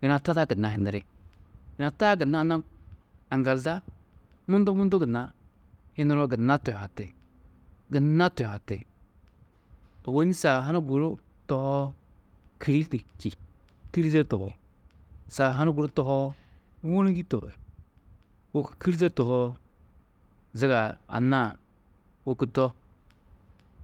yina tada gunna hiniri, yina taa gunna anna, aŋgalda mundu, mundu gunna hiniroo gunna tuyuhati. Gunna tuyuhati, ôwonni sagahunu guru tohoo, čî. Kîride sagahunu guru tohoo, wûnigi tohi, wôku kîride tohoo, zuga anna-ã wôku to